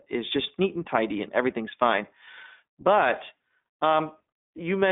is just neat and tidy and everything's fine. But um, you